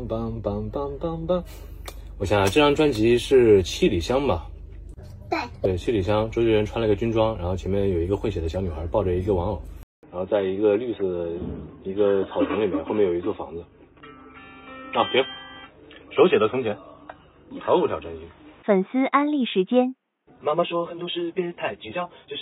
我想想，这张专辑是《七里香》吧？对。对，《七里香》，周杰伦穿了一个军装，然后前面有一个混血的小女孩抱着一个玩偶，然后在一个绿色的一个草丛里面，后面有一座房子。啊，停！手写的从前。毫无挑战。性。粉丝安利时间。妈妈说很多事别太计较，只是